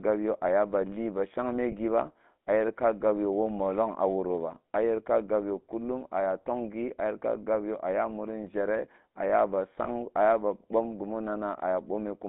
gab yo a yaba li ba shang me gi ba a yer la gab yo wo mollong a wuro ba a yer ka gab yo a ya muri nʒhere a yaba sang a ya ba bom zogho ba a yer ka gab yo a yaba li ba shangme gi ba a yer ka gab yo wo mollong a wuro ba a yer ka gab yo kulum a ya tang gi a yer ka gab yo a ta muri nʒhere a yaba sang a yaba bom ofimu nana a ya bome